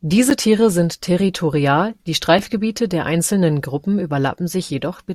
Diese Tiere sind territorial, die Streifgebiete der einzelnen Gruppen überlappen sich jedoch